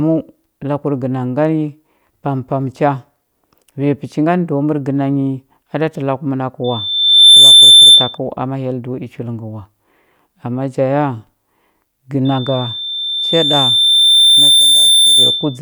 lakur gəna ngə ngani pampam cha vanya pəchi ngani ndəo mər gəna nyi a a tə laku mənakə wa lakur sərtakəu ama hyell do i chul ngə wa ama ja ya gəna nga cha ɗa nacha nga shirya ku